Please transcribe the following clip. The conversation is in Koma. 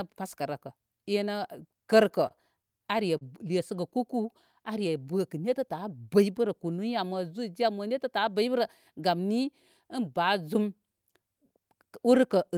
paskarə kə enə kərkə are lesəgə kukuu are bəkə nettə tə a bəy bərə kunu yiya mo juice yiya gamni? In ba zum urkə